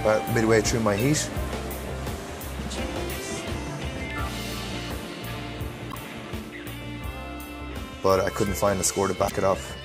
about uh, midway through my heat. But I couldn't find a score to back it up.